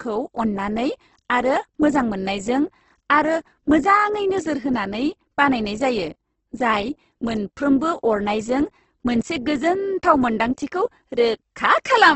अन्नाय आरो मोजां मोननायजों आरो मोजाङै नोजोर होनानै बानायनाय जायो, जाय मोनफ्रोमबो अरनायजों मोनसे गोजोनथाव मोन्दांथिखौ रोखा खालामो।